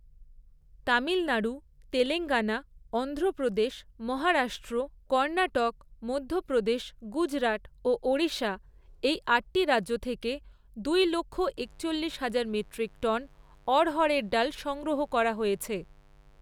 তামিলনাড়ু, তেলেঙ্গানা, অন্ধ্রপ্রদেশ, মহারাষ্ট্র, কর্ণাটক, মধ্যপ্রদেশ, গুজরাট ও ওড়িশা এই আটটি রাজ্য থেকে দুই লক্ষ একচল্লিশ হাজার মেট্রিক টন অড়হরের ডাল সংগ্রহ করা হয়েছে।